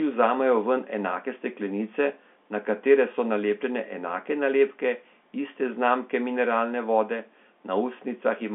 vzamejo ven enake steklenice, na katere so nalepljene enake nalepke iste znamke mineralne vode, na ustnicah